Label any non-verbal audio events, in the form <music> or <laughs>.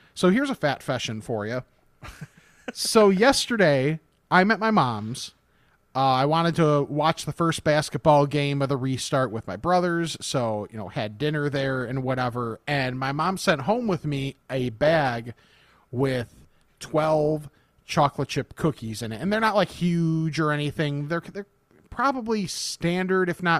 so here's a fat fashion for you. <laughs> so yesterday, I'm at my mom's. Uh, I wanted to watch the first basketball game of the restart with my brothers, so you know had dinner there and whatever. And my mom sent home with me a bag with twelve chocolate chip cookies in it, and they're not like huge or anything. They're they're probably standard, if not